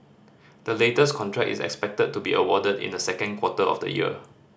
the latest contract is expected to be awarded in the second quarter of the year